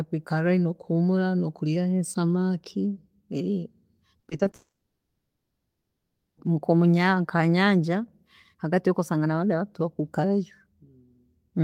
kwikarramu nokuhumura nokuryaaho ensamaaki, baitu hati nk’a nyaka hanyanja, hagati oku osanga busaho nabakwiikarayo.